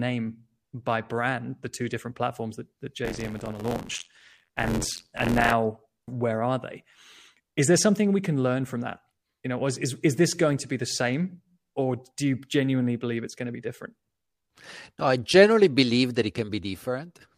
name by brand the two different platforms that, that Jay Z and Madonna launched, and and now where are they? Is there something we can learn from that? You know, is, is this going to be the same, or do you genuinely believe it's going to be different? No, I generally believe that it can be different,